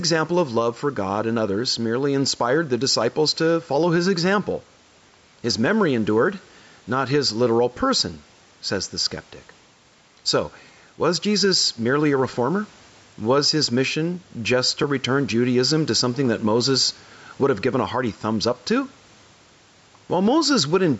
example of love for God and others merely inspired the disciples to follow his example. His memory endured, not his literal person, says the skeptic. So, was Jesus merely a reformer? Was his mission just to return Judaism to something that Moses would have given a hearty thumbs up to? While Moses would